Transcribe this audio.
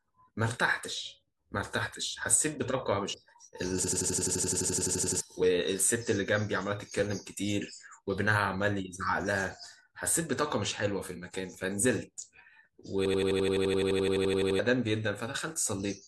ما ارتحتش ما ارتحتش حسيت بطاقة مش السواق والست اللي جنبي عمالة تتكلم كتير وابنها عمال يزعق لها حسيت بطاقة مش حلوة في المكان فنزلت و... الأذان بيدن فدخلت صليت